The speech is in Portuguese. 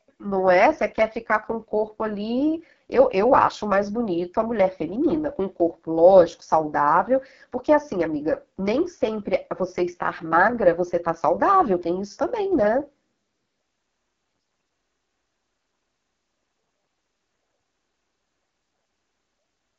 não é? Você quer ficar com o corpo ali. Eu, eu acho mais bonito a mulher feminina, com um corpo lógico, saudável porque assim, amiga, nem sempre você estar magra, você tá saudável, tem isso também, né?